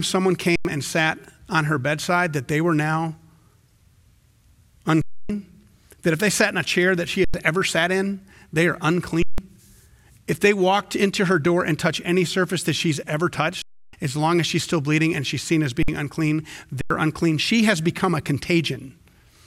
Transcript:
someone came and sat on her bedside that they were now unclean? That if they sat in a chair that she has ever sat in, they are unclean? If they walked into her door and touched any surface that she's ever touched, as long as she's still bleeding and she's seen as being unclean, they're unclean. She has become a contagion